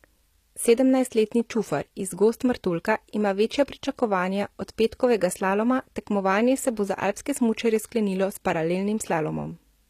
Sedemnajstletni Čufar iz Gozd Martuljka ima večja pričakovanja od petkovega slaloma, tekmovanje se bo za alpske smučarje sklenilo s paralelnim slalomom.